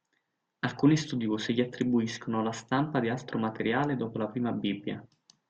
Alcuni studiosi gli attribuiscono la stampa di altro materiale dopo la prima Bibbia.